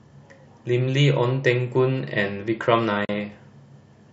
Lim Lee Ong Teng Koon and Vikram Nair